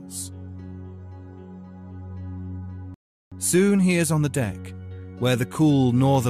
Soon he is on the deck, where the cool northerly